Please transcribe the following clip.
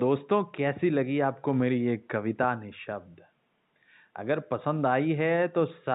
दोस्तों कैसी लगी आपको मेरी ये कविता निशब्द अगर पसंद आई है तो